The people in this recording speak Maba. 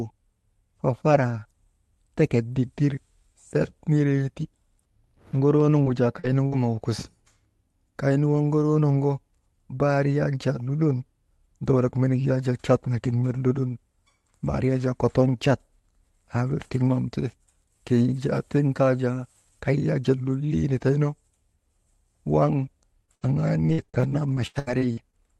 fafaraa tekek dittir set niree ti, ŋoroo nuŋgu jaa kaynu ŋuma wukosu kaynu waŋ ŋoroonuŋgu barr yak jaa lulun dowlak menik yak jaa cat nagin ner lolun bar yak jaa koton cat aawir tiŋ nun ti, keyi jaa tiŋ kaa jaa kay yak lolii nidaynu waŋ aŋaa niyek kan naa machaari,